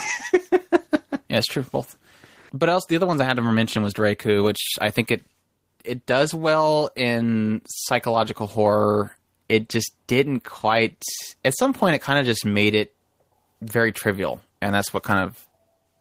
yeah, it's true. Both but else the other ones I had to mention was Doreiku, which I think it it does well in psychological horror. It just didn't quite. At some point, it kind of just made it very trivial, and that's what kind of